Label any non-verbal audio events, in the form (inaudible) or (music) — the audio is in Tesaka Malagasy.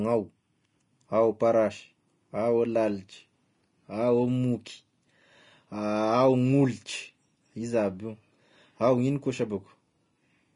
gn'hao, ao parasy, ao a lalitry, ao moky, (hesitation) ao gn'holitry, izy aby io, ao gn'ino aby shabako,